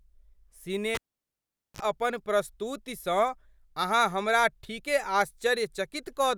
cinema अपन प्रस्तुतिसँ अहाँ हमरा ठीके आश्चर्यचकित कऽ